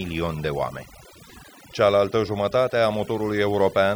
milion de oameni. Cealaltă jumătate a motorului european,